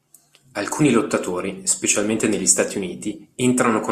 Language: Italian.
Alcuni lottatori, specialmente negli Stati Uniti, entrano con una